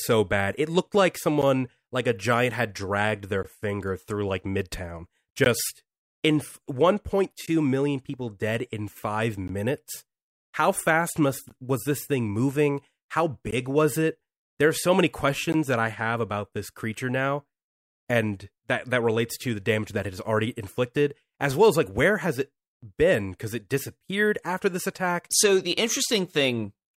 so bad. It looked like someone, like a giant, had dragged their finger through like Midtown. Just in f- 1.2 million people dead in five minutes. How fast must was this thing moving? How big was it? There are so many questions that I have about this creature now, and that that relates to the damage that it has already inflicted, as well as like where has it been because it disappeared after this attack. So the interesting thing